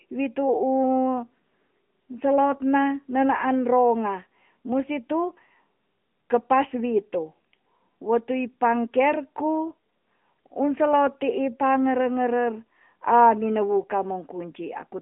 wi tu selek na ne naan ronga. musi tu kepas witu. wo tiu pangker ku un selot ti'i panerer panerer a mine wuka mong kunci. aku